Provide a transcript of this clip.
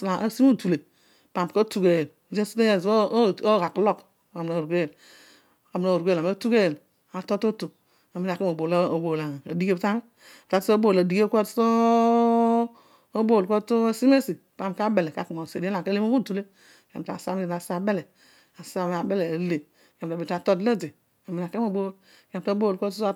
osalaam na si mu udule paami katugheel asi te zo bho oogh o clock paami natugheel ami atugheel atol to tu paami na ke mo obool adighi obho tami ami abool kua tutu asi mesi paami ka ki mosa aar lo aami kale naki asa median obho ami nasa abele ale pami na mina atu atol delede amina ake mobool kana tato